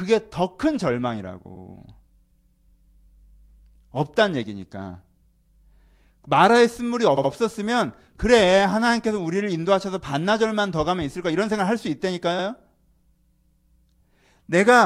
그게 더 큰 절망이라고. 없단 얘기니까. 마라의 쓴물이 없었으면 그래 하나님께서 우리를 인도하셔서 반나절만 더 가면 있을 까 이런 생각을 할 수 있다니까요. 내가